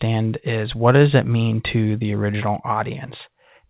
understand is what does it mean to the original audience?